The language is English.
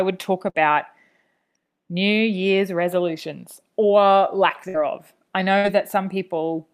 would talk about New Year's resolutions or lack thereof. I know that some people